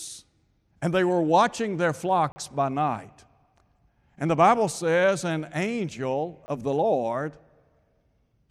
and they were watching their flocks by night. And the Bible says, an angel of the Lord